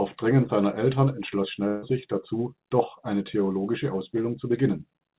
Auf Drängen seiner Eltern entschloss Schneider sich dazu, doch eine theologische Ausbildung zu beginnen.